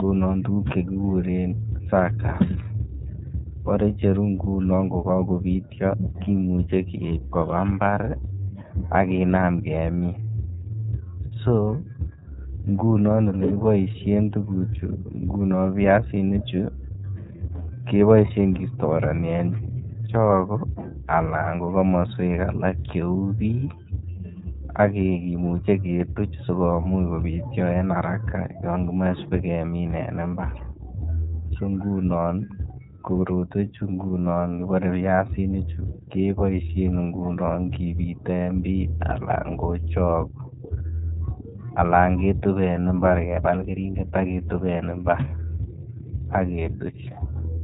ngunon tuguk che kiguren sakas mbore icheru ngunon ko kogobityo kimuche keib kobwaa mbar ii ak kinam kemin, so ngunon ole kiboishen tuguchu ngunon byasinichu keboishen kistorenii en chogo alan ko komoswek alak che uu bii ak kimuche ketuch sikomuch kobityo en haraka yon kimoche sibakemin en imbar. So ngunon koretwochu ngunon kibire byasinik keboishen ngunon kipiten bii alan ko chogo alan ketup en imbar kebal keringet ak ketup en imbar ak ketuch